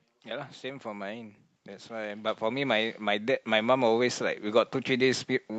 ya lah same for mine that's why but for me my my dad my mum always like we got two three days w~